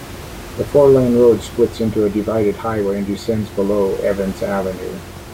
The four lane road splits into a divided highway and descends below Evans Avenue.